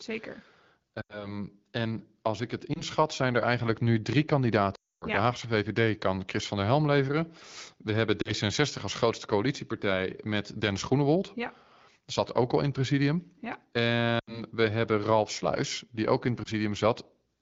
Zeker. Ehm, en als ik het inschat, zijn er eigenlijk nu drie kandidaten De Haagse VVD kan Chris van der Helm leveren. We hebben D66 als grootste coalitiepartij met Dennis Groenewold. Ja. Zat ook al in het presidium. Ja. we hebben Ralf Sluis, die ook in het presidium zat